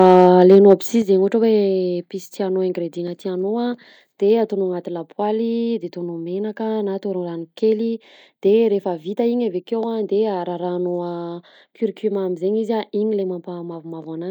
alainao aby si zay ohatra hoe epice tianao de ataonao anaty lapoaly de ataonao menaka na ataonao rano kely de rehefa vita iny avekeo a de rarahanao a curcuma amizegny izy a iny mampamavomavo ananjy